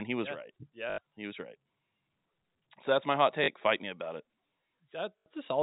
And he was yeah. right. Yeah. He was right. So that's my hot take. Fight me about it. That that's a solid